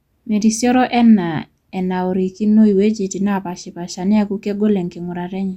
merisoiro enaa enaworikino wuejitin neepaashipaasha neeku kegol enking'urata enye